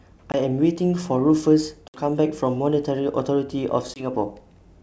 I Am waiting For Ruffus to Come Back from Monetary Authority of Singapore